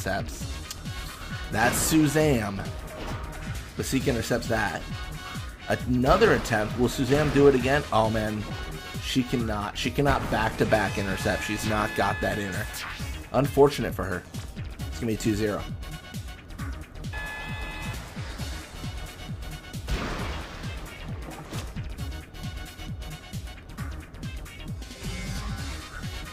intercepts. That's Suzanne. Basik intercepts that. Another attempt. Will Suzanne do it again? Oh man, she cannot. She cannot back-to-back -back intercept. She's not got that in her. Unfortunate for her. It's going to be 2-0.